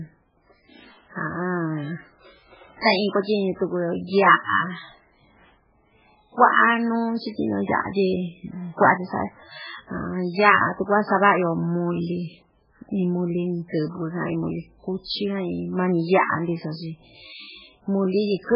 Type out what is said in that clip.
ta iin kuatyiñu tuku‑yo ya'a kua'a nuu chityiñu‑yo ya'a tyi kua'a cha‑sa'a‑yo ya'a tu ku'va sava'a‑yo muli iin muli ndɨvɨ jan iin muli kuchi jan iin mañi ya'a ndiso‑chi muli tyi